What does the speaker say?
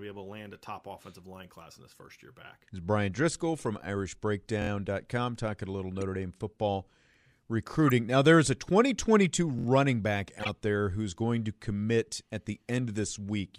be able to land a top offensive line class in his first year back. This is Bryan Driskell from IrishBreakdown.com talking a little Notre Dame football recruiting. Now, there is a 2022 running back out there who's going to commit at the end of this week.